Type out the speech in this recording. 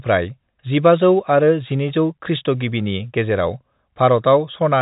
समनिफ्राय 1500 आरो 1200 खृष्टगिबिनि गेजेराव भारतआव स'नानि